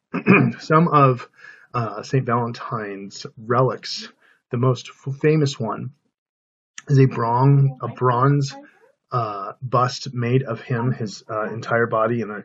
Some of uh, St. Valentine's relics, the most famous one is a, a bronze uh, bust made of him, his uh, entire body in a,